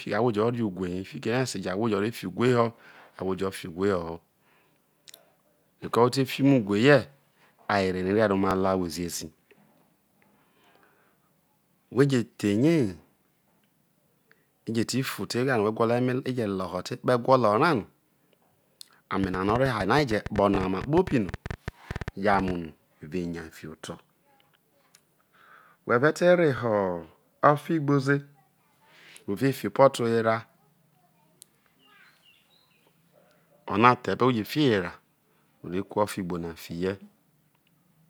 ahow re uwha hi fikere ahwo jo re fiuwhei ho ahwo jo fi uwhe ho̠ ho̠ reko whe tefo umuwhe hie awere raire roma lawhe ziezi whe je thei noije fi fu te epuno whe gwolo jete lolo te egwoloru noi ame no o rehaina je kpo na ai om a tropobino yamuno whe ve woai fiho oto whe uete reho ofigbo ze whe ve fi opoto ho erae ono. aro the ebe whe je fie ho erae where ku ofigbo na fibie